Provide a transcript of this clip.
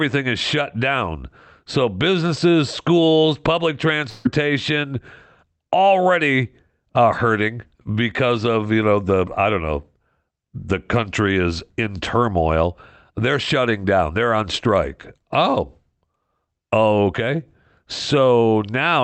everything is shut down. So businesses, schools, public transportation already are uh, hurting because of you know the I don't know the country is in turmoil. They're shutting down. They're on strike. Oh, okay. So now